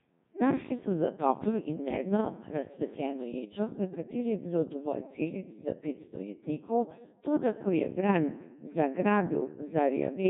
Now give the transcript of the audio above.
Našli so zatohlo in medlo razsvetljeno ječo, v kateri je bilo dovolj celic za petsto jetnikov, toda ko je Bran zagrabil zarjavelo